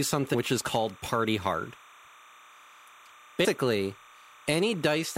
something which is called party hard. Basically, any dice